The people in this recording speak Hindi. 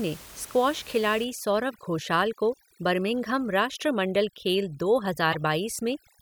ने स्क्वॉश खिलाड़ी सौरव घोषाल को बर्मिंघम राष्ट्रमंडल खेल दो हज़ार बाईस में